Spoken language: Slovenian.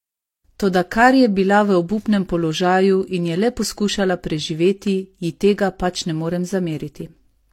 Toda ker je bila v obupnem položaju in je le poskušala preživeti, ji tega pač ne morem zameriti.